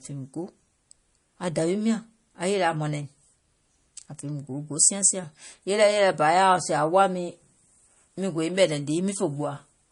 tɔ̀ɔ̀tù go, aŋ dȧwiim nyȧŋ aŋ yè nyaŋ mȧnȧìm, aŋ fèìm go, go siaŋ sìȧŋ yèlɛ yɛ̀ɛɛ bȧ yaȧa sèè ȧŋ woȧ mìŋ, mìŋ gòiŋ ɓɛ̀ɛ̀nɛ̀ŋ dìì miŋ fè gbòȧ,